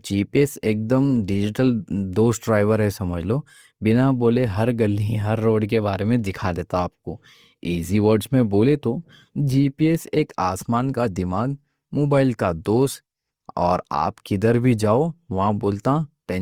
جی پی ایس ایک دم ڈیجیٹل دوست ڈرائیور ہے، سمجھ لو۔ بینا بولے ہر گلی ہر روڈ کے بارے میں دکھا دیتا۔ آپ کو ایزی ورڈز میں بولے تو جی پی ایس ایک آسمان کا دماغ، موبائل کا دوست، اور آپ کدھر بھی جاؤ وہاں بولتا